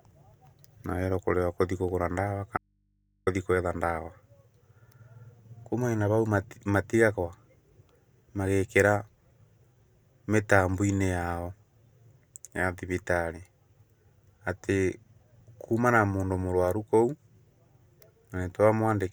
na wĩrwe kũrĩa ũkũthii kũgũra ndawa kana ũkũthii kwetha ndawa, kumania na hau matigagwo magĩkĩra mĩtamboinĩ yao ya thibitarĩ atĩ kuma na mũndũ mũrwaru kũu na nĩtwamwandĩkĩra